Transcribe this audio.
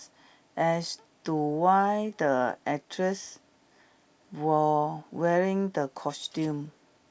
as to why the actresses were wearing the costumes